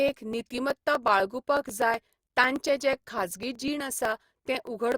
एक नितिमत्ता बाळगूपाक जाय तांचें जें खाजगी जीण आसा तें